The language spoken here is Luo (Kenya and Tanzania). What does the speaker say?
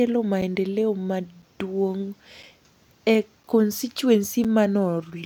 kelo maendeleo maduong' e constituency mane